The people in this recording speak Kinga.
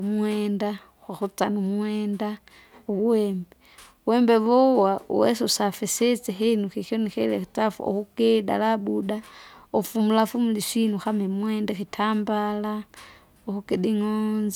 umwenda kwakutsana umwenda, uwimbi. Wembe vuwa, uwesa usafisisye ihinu kikyoni hiletafu ukukida labuda, ufumula fumula isyinu kama imwenda ikitambala, ukukida ing'onze,